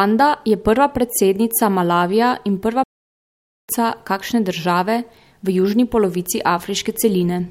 Banda je prva predsednica Malavija in prva predsednica kakšne države v južni polovici afriške celine.